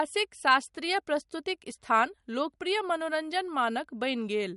शास्त्रीय प्रस्तुतिक स्थान लोकप्रिय मनोरञ्जन मानक बनि गेल।